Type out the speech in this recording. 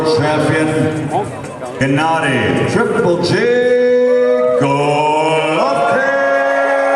champion, Gennady Triple G.